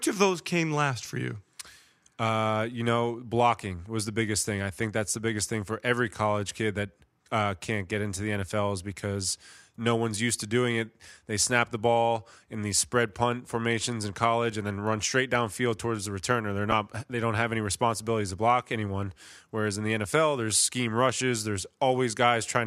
of those came last for you? Uh, you know, blocking was the biggest thing. I think that's the biggest thing for every college kid that uh, can't get into the NFL is because no one's used to doing it. They snap the ball in these spread punt formations in college and then run straight downfield towards the returner. They're not they don't have any responsibilities to block anyone. Whereas in the NFL, there's scheme rushes, there's always guys trying